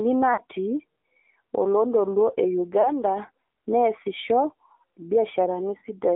natii oloontoluo e Uganda neesisho ilbiasharani sidain